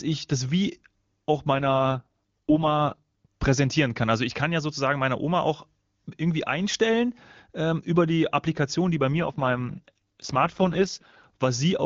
ich das wie auch meiner Oma präsentieren kann. Also ich kann ja sozusagen meiner Oma auch irgendwie einstellen ähm, über die Applikation, die bei mir auf meinem Smartphone ist, was sie